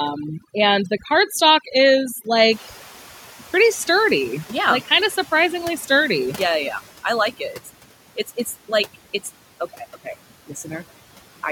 Um, and the cardstock is like pretty sturdy. Yeah. Like kind of surprisingly sturdy. Yeah, yeah. I like it. It's it's it's like it's okay, okay, listener. I